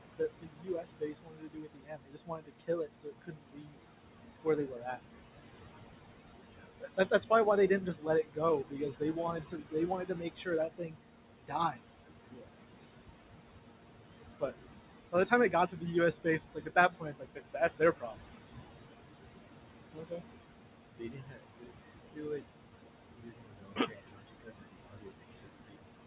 that the U.S. base wanted to do at the end. They just wanted to kill it so it couldn't leave where they were at. Yeah, that's that, that's probably why they didn't just let it go because they wanted to they wanted to make sure that thing died. Yeah. Yeah. But you know, by the time it got to the U.S. base, it's like at that point, it's like that's that's their problem know what I'm saying? They didn't have. They, I feel like if you're gonna go into Antarctica and there'd be other bases, they'd probably.